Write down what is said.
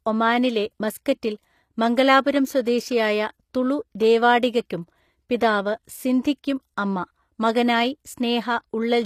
ഒമാനിലെ മസ്കറ്റിൽ മംഗലാപുരം സ്വദേശിയായ തുളു ദേവാഡിഗക്കും (പിതാവ്) സിന്ധിക്കും (അമ്മ) മകനായി സ്നേഹ ഉള്ളൽ